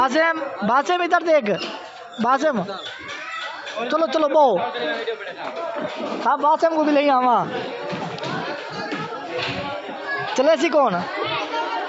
बासेम बासेम इधर देख बासेम चलो चलो बो हाँ बासेम को भी ले वहाँ चले सी कौन